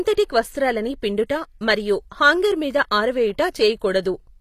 Synthetic వస్త్రాలని పిండుట మరియు హాంగర్ మీద ఆరవేయుట చేయకూడదు.